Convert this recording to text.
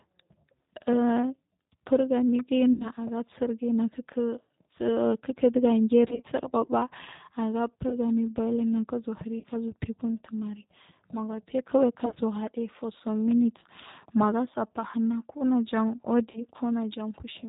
furgamigirna aga tsiegina kiki su kik ɗugan ge ri tsir bubua aga furgamii voi ingna ga zuluiri ga zuwa feku untumari sai kawai ga zuwa ghaɗe ga for some minuts ma yasa fahina kumaja uɗi kukui a kushue.